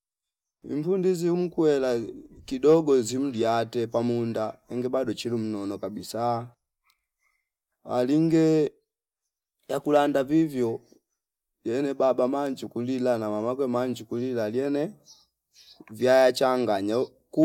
imvu ndizi uumkwela kidogo zimdia ate pamunda enge bado chili mnono kabisa alinge yakulanda vivyo yene baba manji kulila na mamakwe manji kulila liene viaya changanya